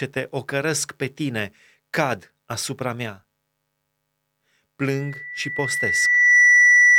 te ocărăsc pe tine cad asupra mea plâng și postesc